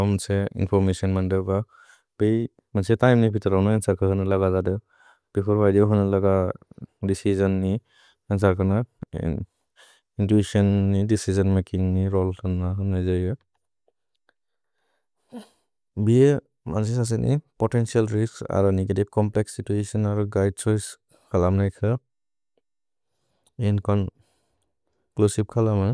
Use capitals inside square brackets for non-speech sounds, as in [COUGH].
मवम्से information मन्दे ब। [HESITATION] Pay मन्से तिमे ने पित रौन अन्सर् क हन लग लद। पे खुर्ब जो हन लग देचिसिओन् नि, अन्सर् कन इन्तुइतिओन् नि, [HESITATION] देचिसिओन् मकिन्ग् नि रोले थन्ग हन जे। [HESITATION] भिए मन्से ससे ने पोतेन्तिअल् रिस्क् अर नेगतिवे चोम्प्लेक्स् सितुअतिओन् अर गुइदे छोइचे कलम् ने क। [HESITATION] एन्चोन्च्लुसिवे कलम् ह।